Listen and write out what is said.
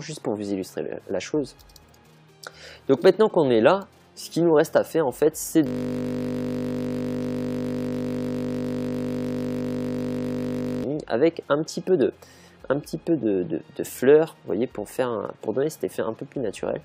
juste pour vous illustrer la, chose. Donc maintenant qu'on est là, ce qui nous reste à faire en fait, c'est de terraforming avec un petit peu de un petit peu de, fleurs, voyez, pour, faire pour donner cet effet un peu plus naturel.